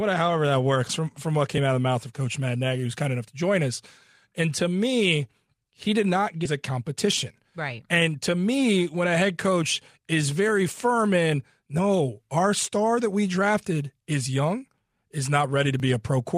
whatever, however that works from from what came out of the mouth of Coach Matt Nagy, who's kind enough to join us. And to me, he did not get a competition. Right. And to me, when a head coach is very firm in no, our star that we drafted is young is not ready to be a pro